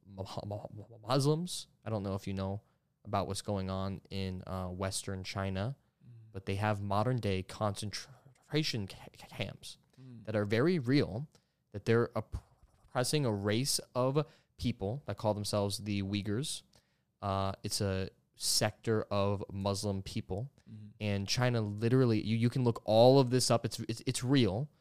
Muslims. I don't know if you know about what's going on in uh, Western China, mm. but they have modern day concentration camps mm. that are very real, that they're oppressing a race of people that call themselves the Uyghurs. Uh, it's a sector of Muslim people. Mm-hmm. And China literally, you, you can look all of this up, it's, it's, it's real.